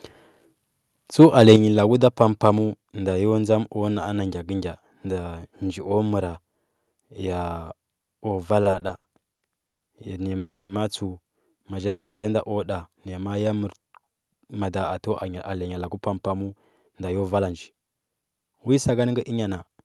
tsəu olya laku da pam paməu aɗo yo ndzam ku na, a ngyakəngya ya njo məra yak uvala nɗa ya nau ya ma. a tsəu ma nja nda ku ɗa nay a ma. a ya mɗra mada atdwa alya ya laku pam pamdu ne ya ma, a ya vala nji. Uui sagan nge əngha nak